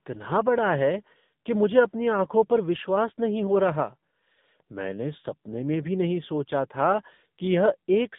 इतना बड़ा है कि मुझे अपनी आँखों पर विश्वास नहीं हो रहा। मैंने सपने में भी नहीं सोचा था कि यह एक